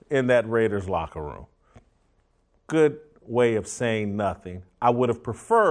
in that Raiders locker room. Good way of saying nothing. I would have preferred